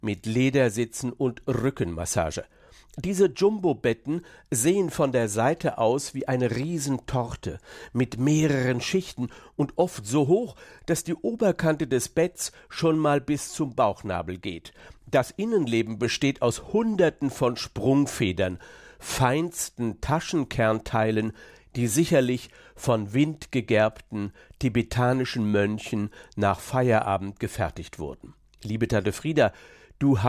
mit Ledersitzen und Rückenmassage. Diese Jumbo-Betten sehen von der Seite aus wie eine Riesentorte mit mehreren Schichten und oft so hoch, dass die Oberkante des Betts schon mal bis zum Bauchnabel geht. Das Innenleben besteht aus Hunderten von Sprungfedern, feinsten Taschenkernteilen, die sicherlich von windgegerbten tibetanischen Mönchen nach Feierabend gefertigt wurden. Liebe Tante Frieda, du